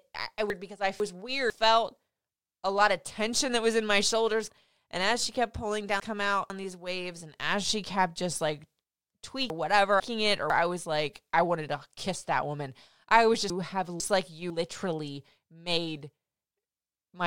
it was weird because I felt a lot of tension that was in my shoulders come out. And as she kept pulling down these waves and as she kept just like tweaking it or whatever, I was like, I wanted to kiss that woman. I was just like, you have literally made my